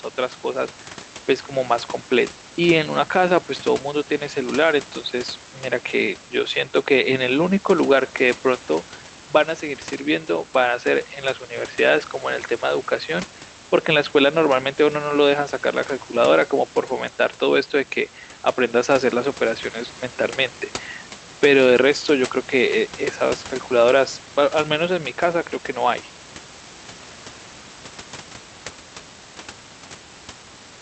otras cosas, pues como más completas. Y en una casa, pues todo el mundo tiene celular, entonces mira que yo siento que en el único lugar que de pronto van a seguir sirviendo, van a ser en las universidades, como en el tema de educación, porque en la escuela normalmente a uno no lo dejan sacar la calculadora, como por fomentar todo esto de que aprendas a hacer las operaciones mentalmente pero de resto yo creo que eh, esas calculadoras, al al menos en mi casa, creo que no hay.